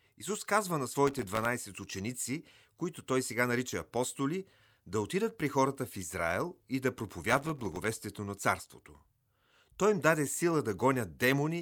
Исус казва на своите 12 ученици, които той сега нарича апостоли, да отидат при хората в Израел и да проповядва благовестието на царството. Той им даде сила да гонят демони